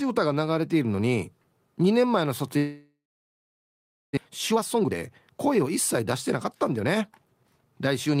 歌が流れているのに2年前の卒手話ソングで声を一切出してなかったんだよね。来週